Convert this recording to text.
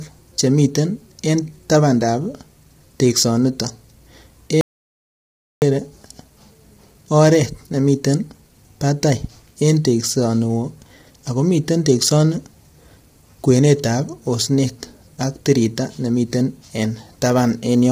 chemiten en tapandab teksonitok en akere oret nemiten batai en teksoni woo akomiten teksoni kwenetab osnet ak tiriyta nemiten taban en